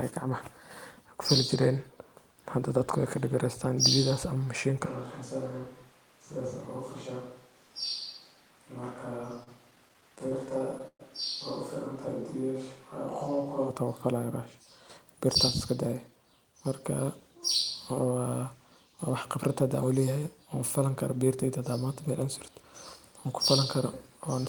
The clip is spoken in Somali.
gacmah kufali jireen hada dadka wey kadib yareestan dibidha ama mashiin kale lakensanayo sidhaas ayaa loguufasha marka beerta wey ufciantahay dibiyaasha qoobka hata wey kufayan beerta birta hata iskadaye, marka waa wax qibrad hada uleyahay oon ufalan karo beerteyda hada manta beer aan surto oon kufalan karo.